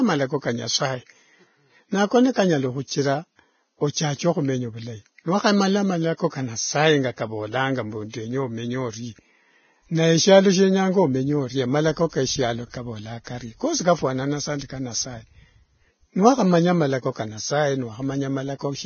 malako ka nasaye. Nako nikanyala khuthira omenye vilai niwakhamala malako ka nasaye ngakavolanga omenye orie. Nate shialo shienyanga omenye orie malako ke shialo kavola mbu omenye orie kosi kafuanana nende kana saye niwakhamanya malako ka nasaye niwakhamanya malako